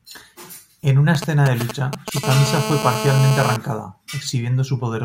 En una escena de lucha, su camisa fue parcialmente arrancada, exhibiendo su poderoso